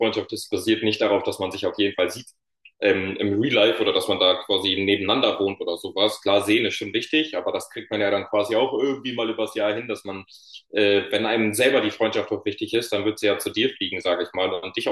Freundschaft ist basiert nicht darauf, dass man sich auf jeden Fall sieht ähm, im Real Life oder dass man da quasi nebeneinander wohnt oder sowas. Klar, sehen ist schon wichtig, aber das kriegt man ja dann quasi auch irgendwie mal übers Jahr hin, dass man, äh, wenn einem selber die Freundschaft auch wichtig ist, dann wird sie ja zu dir fliegen, sage ich mal, und dich